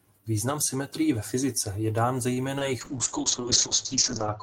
Význam symetrií ve fyzice je dán zejména jejich úzkou souvislostí se zákony